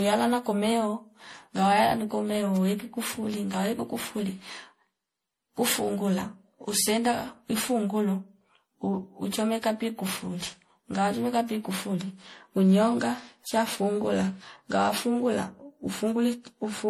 uyuyalala komeo ngawaya ni komeo uweki kufuli ngaweki kufuli kufungula usenda ifungulo uu uchomeka pi kufuli ngawa chomeka pi kufuli unyonga cha fungula ngawa fungula ufunguli ufungula